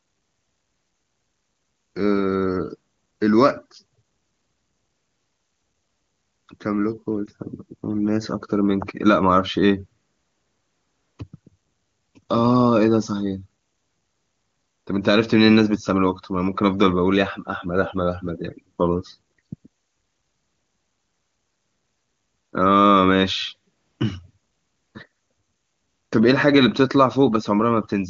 آه، الوقت تملكه ويستملكه الناس أكتر منك لا معرفش إيه آه إيه ده صحيح طب أنت عرفت منين الناس بتستعمل وقته ما ممكن أفضل بقول يا أحمد أحمد أحمد أحمد يعني خلاص آه ماشي طب إيه الحاجة اللي بتطلع فوق بس عمرها ما بتنزل